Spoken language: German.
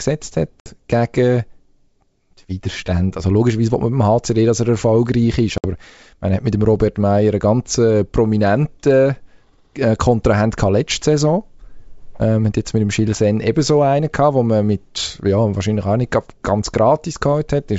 durchgesetzt hat gegen die Widerstände. Also logischerweise will man mit dem HCD, dass er erfolgreich ist, aber man hat mit dem Robert Meyer einen ganz äh, prominenten äh, Kontrahent gehabt letzte Saison. Ähm, hat jetzt mit dem Schilsen ebenso einen gehabt, wo man mit, ja, wahrscheinlich auch nicht ganz gratis gehabt hat, ist